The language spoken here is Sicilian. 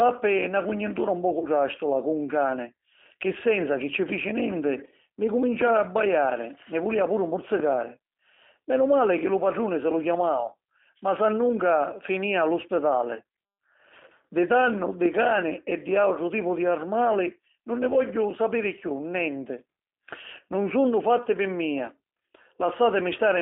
appi na cugnintura un pocu tràstula cu 'n cani chi senza chi ci fici nenti, mi cuminciau a abbaiari; mi vulìa puru muzzicari. Menu mali chi lu patruni si lu chiamau ma s'annunca finìa a lu spitali. Di tannu di cani e di àutru tipu di armali 'un nni vogghiu sapiri chiù nenti. Nun sunnu fatti pi mia: lassàtimi stari